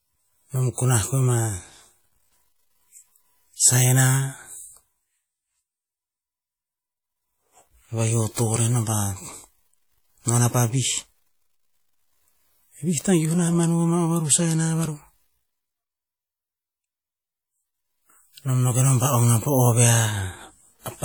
nom gunah kuema saina, vahio torr enom ba nonah pah vih. Vih tangiuh nah ma noma varuh saina varuh. Nom no kenom pa ong nah po ovia apah